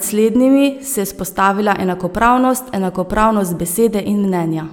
slednjimi, se je vzpostavila enakopravnost, enakopravnost besede in mnenja.